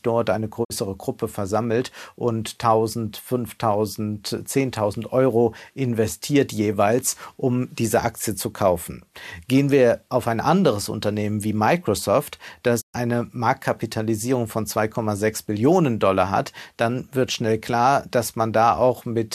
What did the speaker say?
dort eine größere Gruppe versammelt und 1000, 5000, 10.000 Euro investiert jeweils, um diese Aktie zu kaufen. Gehen wir auf ein anderes Unternehmen wie Microsoft, das eine Marktkapitalisierung von 2,6 Billionen Dollar hat, dann wird schnell klar, dass man da auch mit